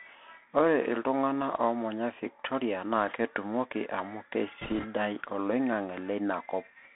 Ore iltung'ana oomanya Victoria naa ketumoki amuu keisida oloing'ang'e leina kop.